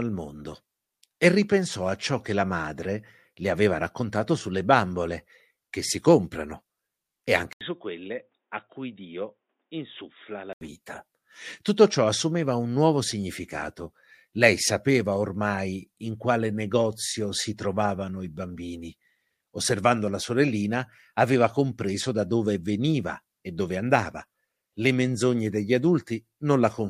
al mondo e ripensò a ciò che la madre le aveva raccontato sulle bambole che si comprano e anche su quelle a cui Dio insuffla la vita. Tutto ciò assumeva un nuovo significato. Lei sapeva ormai in quale negozio si trovavano i bambini. Osservando la sorellina, aveva compreso da dove veniva e dove andava le menzogne degli adulti non la